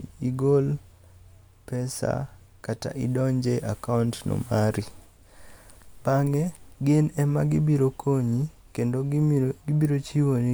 igol pesa kata idonje akaont no mari. Bang'e, gin ema gibiro konyi kendo gibiro chiwo ni